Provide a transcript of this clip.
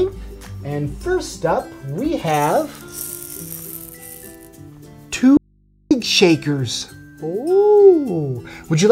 And first up, we have two egg shakers. Oh, would you